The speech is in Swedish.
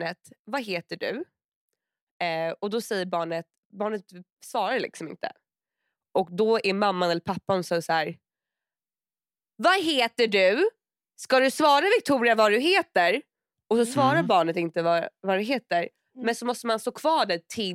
barnet, vad heter du? Eh, och då säger barnet, barnet svarar liksom inte. Och då är mamman eller pappan så, här, vad heter du? Ska du svara Victoria vad du heter? Och så svarar mm. barnet inte vad, vad det heter. Mm. Men så måste man stå kvar där tills